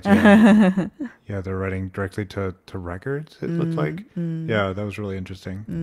Yeah. yeah, they're writing directly to, to records, it looked like. Yeah, that was really interesting.